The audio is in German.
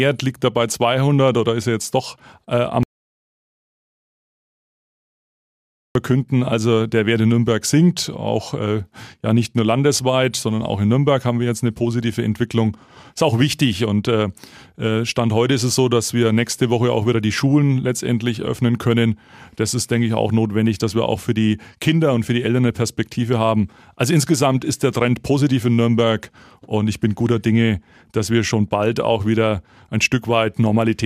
Wert? Liegt er bei 200 oder ist er jetzt doch äh, am verkünden. Also der Wert in Nürnberg sinkt, auch äh, ja nicht nur landesweit, sondern auch in Nürnberg haben wir jetzt eine positive Entwicklung. Ist auch wichtig und äh, äh, Stand heute ist es so, dass wir nächste Woche auch wieder die Schulen letztendlich öffnen können. Das ist, denke ich, auch notwendig, dass wir auch für die Kinder und für die Eltern Fälle eine Perspektive haben. Also insgesamt ist der Trend positiv in Nürnberg und ich bin guter Dinge, dass wir schon bald auch wieder ein Stück weit Normalität